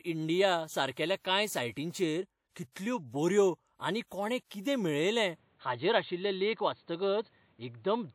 India, सारकेल्या कांय सायटींचेर कितल्यो बऱ्यो आनी कोणें कितें मेळयलें हाचेर आशिल्ले लेख वाचतकच एकदम